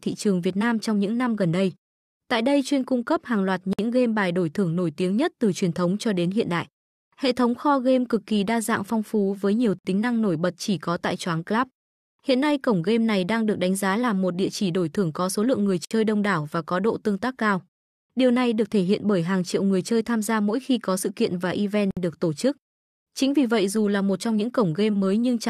thị trường Việt Nam trong những năm gần đây. Tại đây chuyên cung cấp hàng loạt những game bài đổi thưởng nổi tiếng nhất từ truyền thống cho đến hiện đại. Hệ thống kho game cực kỳ đa dạng phong phú với nhiều tính năng nổi bật chỉ có tại Choáng Club. Hiện nay cổng game này đang được đánh giá là một địa chỉ đổi thưởng có số lượng người chơi đông đảo và có độ tương tác cao. Điều này được thể hiện bởi hàng triệu người chơi tham gia mỗi khi có sự kiện và event được tổ chức. Chính vì vậy dù là một trong những cổng game mới nhưng